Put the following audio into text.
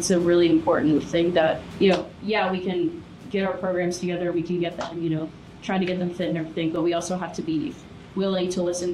it's a really important thing that, you know, yeah, we can get our programs together, we can get them, you know, try to get them fit and everything, but we also have to be willing to listen